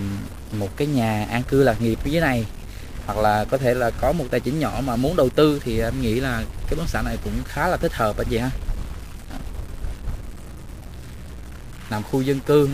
một cái nhà an cư lạc nghiệp dưới này hoặc là có thể là có một tài chính nhỏ mà muốn đầu tư thì em nghĩ là cái bất sản này cũng khá là thích hợp anh chị ha nằm khu dân cư